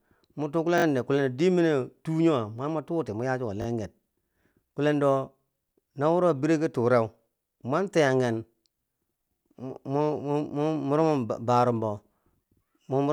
mu tu kulendi kulendo dimiyo tu yo mama tuti mu ya chiko lenger kulendo na woro na bire ki ture mwan tiyaken mu- mu- mu- mumu mun mirimimbo bwarimbo mirimimbo